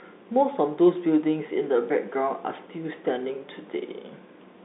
most of those buildings in the background are still standing today